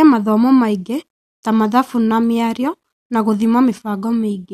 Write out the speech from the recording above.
mathomo maingĩ ( ta, mathabu na mĩario) na gũthima mĩbango mĩingĩ.